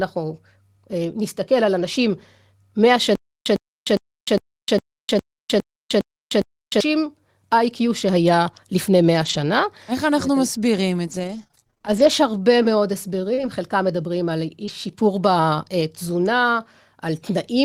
אנחנו אה, נסתכל על אנשים 100 שנים 130 IQ שהיה לפני 100 שנה. איך אנחנו אה, מסבירים את זה? אז יש הרבה מאוד הסברים, חלקם מדברים על שיפור בתזונה, על תנאים